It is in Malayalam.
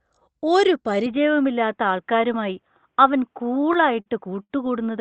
ഒരു പരിചയവും ഇല്ലാത്ത ആൾക്കാരുമായി അവൻ കൂൾ ആയിട്ട് കൂട്ടുകൂടുന്നത് കണ്ടാൽ